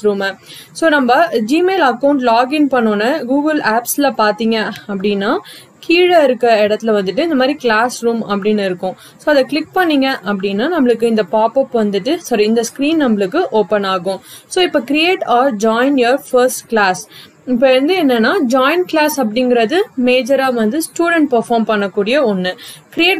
ரூமை ஸோ நம்ம Gmail account login பண்ணோன்னு கூகுள் ஆப்ஸில் பார்த்தீங்க அப்படின்னா கீழே இருக்க இடத்துல வந்துட்டு இந்த மாதிரி கிளாஸ் ரூம் அப்படின்னு இருக்கும் ஸோ அதை கிளிக் பண்ணீங்க அப்படின்னா நம்மளுக்கு இந்த பாப்அப் வந்துட்டு சாரி இந்த ஸ்க்ரீன் நம்மளுக்கு ஓப்பன் ஆகும் ஸோ இப்போ create or join your first class இப்போ வந்து என்னென்னா ஜாயின்ட் கிளாஸ் அப்படிங்கிறது மேஜராக வந்து ஸ்டூடெண்ட் பர்ஃபார்ம் பண்ணக்கூடிய ஒன்று கிரியேட்